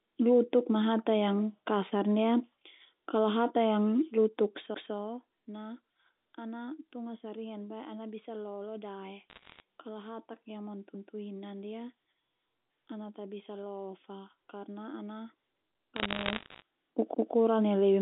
lutuk ma hata yang kasar ndia, kalo hata yang lutuk so na ana tunga saringan boe ana bisa lo lo dae kalo hata yang matua ndia ana ta bisa lo fa karna kanu ukuran yang lebih